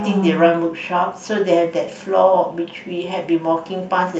think they run workshop so they have that floor which we have been walking past it